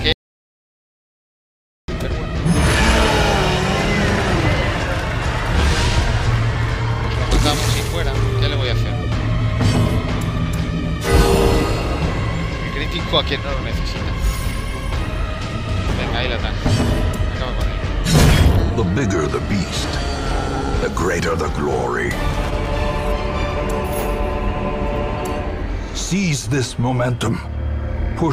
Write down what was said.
que pero bueno. Pues lo si fuera. ¿Qué le voy a hacer? El crítico a quien no lo necesita. ahí lo The bigger the beast, the greater the glory. Seize this momentum. Push